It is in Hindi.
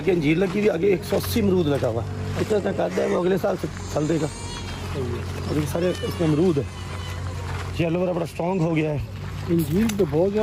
अंजीर लगी हुई आगे एक सौ अस्सी अमरूद लगा हुआ इतना इतना काट है वो अगले साल से फल देगा और ये सारे इसमें अमरूद है ये एलोवेरा बड़ा स्ट्रॉन्ग हो गया है इंजीर तो बहुत